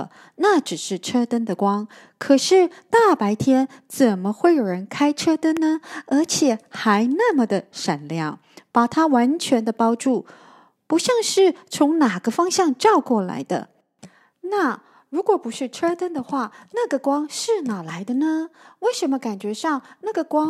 那只是车灯的光。可是大白天怎么会有人开车灯呢？而且还那么的闪亮，把它完全的包住，不像是从哪个方向照过来的。那。如果不是车灯的话，那个光是哪来的呢？为什么感觉上那个光